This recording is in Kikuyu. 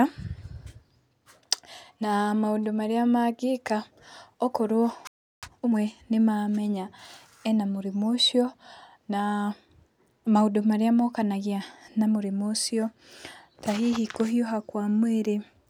na maũndũ marĩa mangĩĩka , okorwo ũmwe nĩ mamenya ena mũrimũ ũcio na maũndũ marĩa mokanagia na mũrimũ ũcio, ta hihi kũhiũha kwa mwĩrĩ